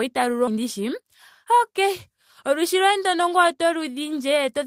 kwali talu longwa ndishi. Okay! Olwishi loye ndono ngoye otolu dhindi. to